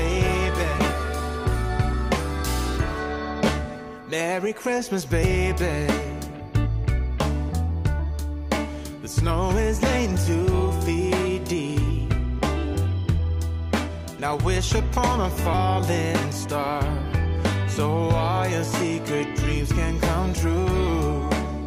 Merry Christmas, baby The snow is laying two feet deep Now wish upon a falling star So all your secret dreams can come true